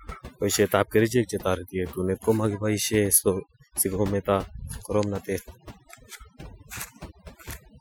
Boishietab kerichek che toreti etunet ko makiboishe si ko meto koromnatet.